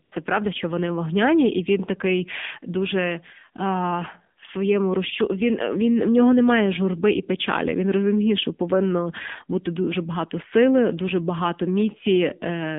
Це правда, що вони вогняні, і він такий дуже. Е, в своєму розчу він він в нього немає журби і печалі. Він розуміє, що повинно бути дуже багато сили, дуже багато міці, е,